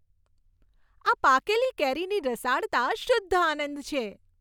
આ પાકેલી કેરીની રસાળતા શુદ્ધ આનંદ છે.